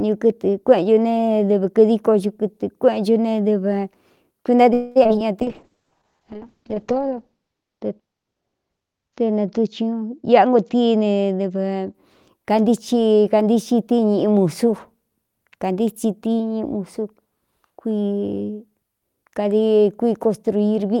u kɨtɨ kueꞌēn cu ne dɨve kidíkoñu kɨtɨ kueꞌēn cu ne dɨvɨ kuintadiáꞌvi ña tɨ de tóódo ete nɨtuchiuun iꞌa ngo tíine ɨv kantíchi kāntíxin tíi ñ ꞌi musú kāntítsin tiñɨ musú k kādi kui konstruir